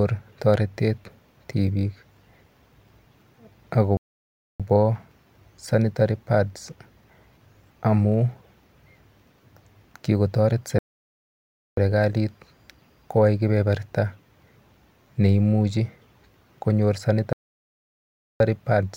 toretet tipik akopo sanitary pads amu kikotoret serikalit koai kepeperta neimuchi konyor sanitary pads